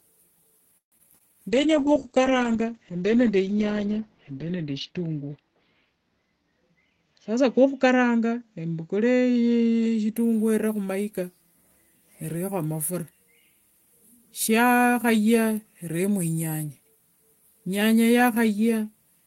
Ndenya kwokhukaranga mbe nende inyanya mbe nende shitunguo. Sasa kwokhukaranga, embukule shitunguo ere khumaika, erekho amafura. Shiakhaya, eremo inyanya, inyanya yakhaya